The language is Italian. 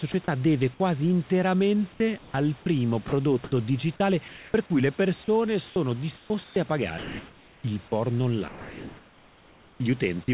società deve quasi interamente al primo prodotto digitale per cui le persone sono disposte a pagare, il porno online. Gli utenti